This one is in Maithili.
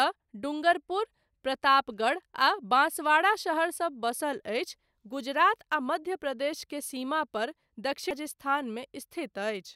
डूंगरपुर, प्रतापगढ़ आ बांसवाड़ा शहरसब बसल अछि, गुजरात आ मध्य प्रदेश के सीमा पर दक्षिणी राजस्थानमे स्थित अछि।